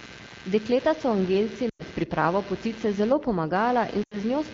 Dekleta so Angelci med pripravo potice zelo pomagala in z njo